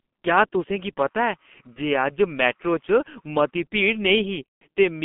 क्या तुसें गी पता ऐ जे अज्ज मैट्रो च मती भीड़ नेईं ही ते